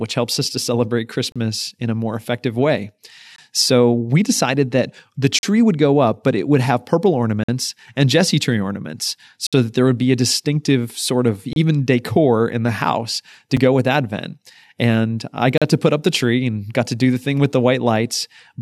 which helps us to celebrate Christmas in a more effective way. So we decided that the tree would go up, but it would have purple ornaments and Jesse tree ornaments so that there would be a distinctive sort of even decor in the house to go with Advent. And I got to put up the tree and got to do the thing with the white lights,